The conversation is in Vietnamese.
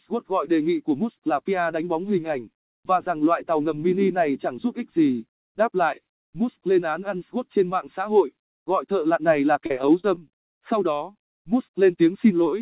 Answorth gọi đề nghị của Musk là PR đánh bóng hình ảnh và rằng loại tàu ngầm mini này chẳng giúp ích gì. Đáp lại, Musk lên án Answorth trên mạng xã hội, gọi thợ lặn này là kẻ ấu dâm. Sau đó, Musk lên tiếng xin lỗi.